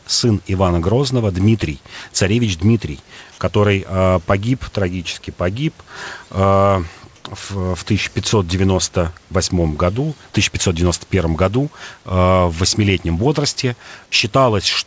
сын Ивана Грозного Дмитрий, царевич Дмитрий, который э, погиб, трагически погиб, э, в, 1598 году, 1591 году, э, в восьмилетнем возрасте. Считалось,